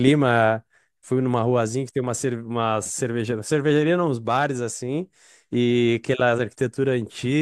clima, fui numa ruazinha que tem uma, cer- uma cervejaria, cervejaria não, uns bares assim, e aquela arquitetura antiga,